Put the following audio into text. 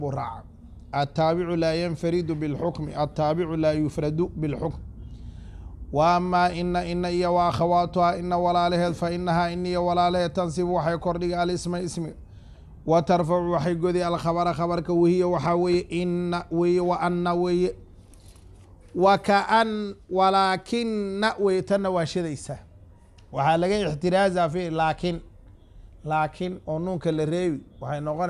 raaca ataabicu laa yanfaridu bilxukmi ataabicu laa yufradu bilxukm wa amaa ina ina iyo wa akhawaatuhaa ina walaalaheed fa inahaa iniyo walaalaheed tansibu waxay kordhiga alisma ismiga wa tarfacu waxay godi alkhabara khabarka wahiya waxaa weeye inna weye wa anna weeye wa ka an walaakinna weye tanna waa shidaysaa waxaa laga ixtiraazaa fi laakin laakin oo nuunka la reebi waxay